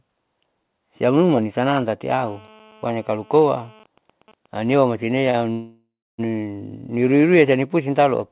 siam numanisanan tati au pohanya kalo koa aneuwa masi nea ni niruirui sianipusiang taulokoa